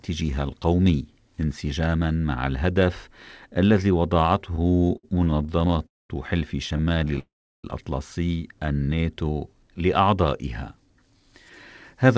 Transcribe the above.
ناتجها القومي انسجاما مع الهدف الذي وضعته منظمة حلف شمال الأطلسي الناتو لأعضائها هذا